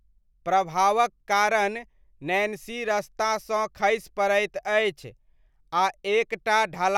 प्रभावक कारण नैन्सी रस्तासँ खसि पड़ैत अछि आ एक टा